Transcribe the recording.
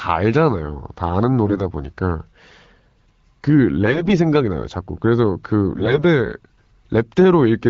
다 알잖아요. 다 아는 노래다 보니까 그 랩이 생각이 나요 자꾸. 그래서 그 랩에 랩대로 읽게